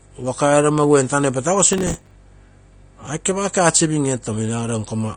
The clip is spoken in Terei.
waka ee romo egu entano egu ee patagosine. Aike packe achieving etomino e